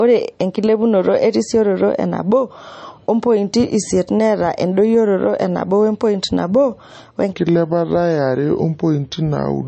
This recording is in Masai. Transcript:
Ore enkilepunoto erisoto e nabo ompointi isiet neeta ndoyiorot e nabo wepoint nabo wenkilepat e are ompointi naado.